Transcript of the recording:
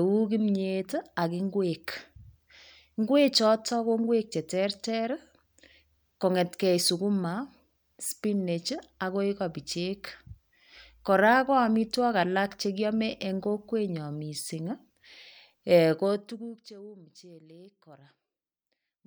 kimyet ak ng'wek ng'wechoto ko ng'wek cheterter kong'etkei sukuma spinach akoi kobichek kora koomitwok alak chekiome eng' kokwenyo ko tukuk cheu michelek kora